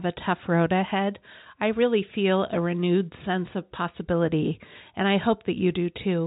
a tough road ahead, I really feel a renewed sense of possibility, and I hope that you do too.